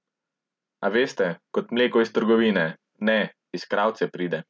A veste, kot mleko iz trgovine, ne, iz kravce pride.